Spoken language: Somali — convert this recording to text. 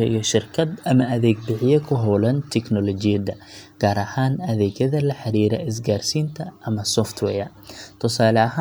shirkad ama adeeg bixiye ku hawlan tiknoolajiyada, gaar ahaan adeegyada la xiriira isgaarsiinta ama software. Tusaale